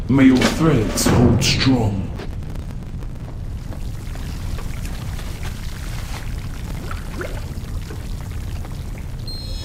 May your threads hold strong.